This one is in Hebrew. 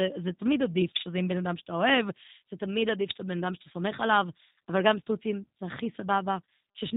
זה, זה תמיד עדיף שזה עם בן אדם שאתה אוהב, זה תמיד עדיף שאתה בן אדם שאתה סומך עליו, אבל גם סטוצים, זה הכי סבבה. כששני